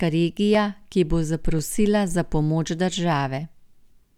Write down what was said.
regija, ki bo zaprosila za pomoč države.